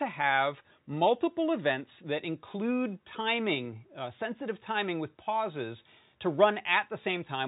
have multiple events that include timing, uh, sensitive timing with pauses, to run at the same time